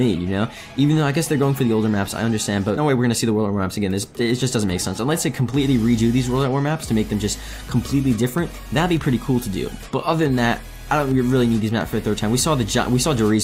you know even though i guess they're going for the older maps i understand but no way we're going to see the world at war maps again this it just doesn't make sense unless they completely redo these world at war maps to make them just completely different that'd be pretty cool to do but other than that I don't really need these maps for a third time. We saw the we saw Der Riese